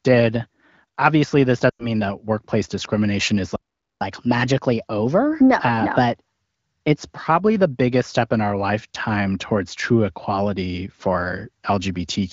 did. Obviously, this doesn't mean that workplace discrimination is like magically over. No, uh, no. But it's probably the biggest step in our lifetime towards true equality for LGBTQ